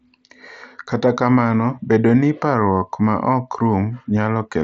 Kata kamano, bedo gi parruok ma ok rum nyalo